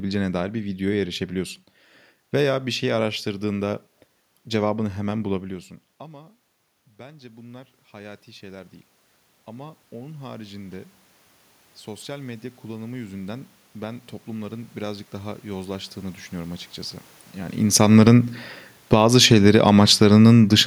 edilebileceğine dair bir videoya erişebiliyorsun veya bir şeyi araştırdığında cevabını hemen bulabiliyorsun. Ama bence bunlar hayati şeyler değil. Ama onun haricinde sosyal medya kullanımı yüzünden ben toplumların birazcık daha yozlaştığını düşünüyorum açıkçası. Yani insanların bazı şeyleri amaçlarının